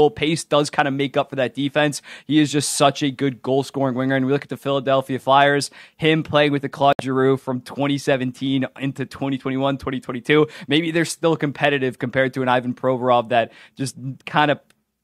pace does kind of make up for that defense. He is just such a good goal scoring winger. And we look at the Philadelphia Flyers, him playing with the Claude Giroux from 2017 into 2021, 2022. Maybe they're still competitive compared to an Ivan Provorov that just kind of